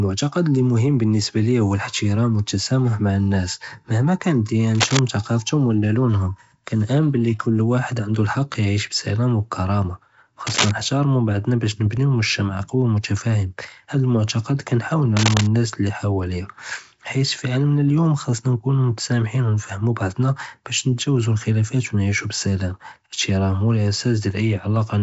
אלמעתכד אלמهم בלנסבה لیا הוא אלאהתרם ו אלתסאמה מע אלנאס مهما كانت דיאנתהם תקלפתהם ולא לונם כנעמן בלי קול ואחד ענדו אלחק ייעיש בסלאם ו כראמה ו חאסנא נחתרמו בעדנא באש נבניו מזת'ע קווי מתפאהם, הדא אלמעתכד כנהאול נעלמו לנאס לי ח'וואליה ביט' פי עלמנא אליום חאסנא נكونו מתסאמחין נפמהו בעדנא באש נטג'אוזו אלכלפאת ו ניעישו בסלאם, אלאהתרם הוא אלאסאס דיעל אי עלאקה